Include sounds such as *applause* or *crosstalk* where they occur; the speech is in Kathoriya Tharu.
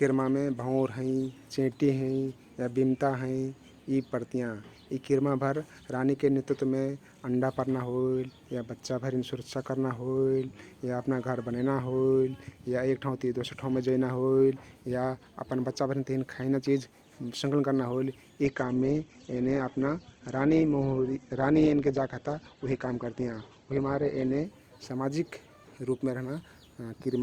किरमामे भउँर हँइ चेंटी हँइ *hesitation* बिम्ता हँइ यी परतियाँ । यी किरमा रानीके नेतृत्वमे अण्डा पर्ना होइल या बच्चा भरिन सुरक्षा कर्ना होइल या अपना घर बनइना होइल या एक ठाउँति दोसर ठाउँमे जैना होइल या अपना बच्चा भरिन तहिन खैना चिझ संकलन कर्ना होइल यी काममे एने अपना रानी महुरी रानी एनके जा कहता उहि काम करतियाँ । उहिमारे एने समाजिक रुपमे रहना किरमा